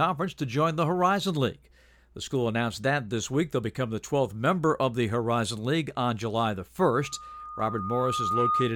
Conference to join the Horizon League. The school announced that this week they'll become the 12th member of the Horizon League on July the 1st. Robert Morris is located